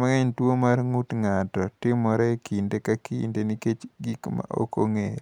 mang’eny, tuwo mar ng’ut ng’ato (PRP) timore e kinde ka kinde nikech gik ma ok ong’ere.